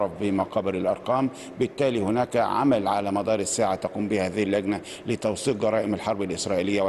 بمقابر الأرقام بالتالي هناك عمل على مدار الساعة تقوم به هذه اللجنة لتوثيق جرائم الحرب الإسرائيلية